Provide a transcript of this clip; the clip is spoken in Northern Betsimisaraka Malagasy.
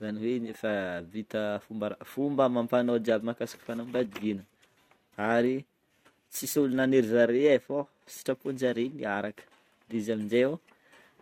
zany hoe efa vita fomba- fomba amam-panao jiaby makasika fanambadiana ary tsisy ôlo nanery zare ai fô sitrapon'jare niaraka de izy amin'jay ô